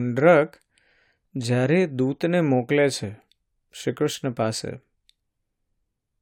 પૌંડ્રક જ્યારે દૂતને મોકલે છે શ્રી કૃષ્ણ પાસે